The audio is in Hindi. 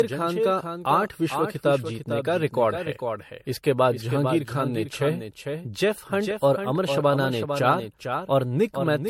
जनशेर खान का आठ विश्व खिताब जीतने का रिकॉर्ड है, इसके बाद जहांगीर खान ने छह, जेफ़ हंट और अमर शबाना ने चार और निक